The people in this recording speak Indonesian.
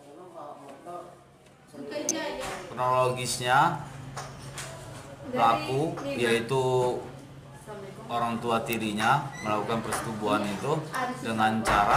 Kronologisnya, pelaku kan yaitu orang tua tirinya melakukan persetubuhan itu dengan cara